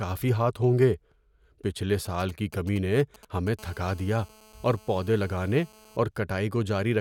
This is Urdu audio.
کافی ہاتھ ہوں گے۔ پچھلے سال کی کمی نے ہمیں تھکا دیا اور پودے لگانے اور کٹائی کو جاری